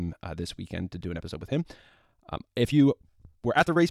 him uh, this weekend to do an episode with him. Um, if you were at the race,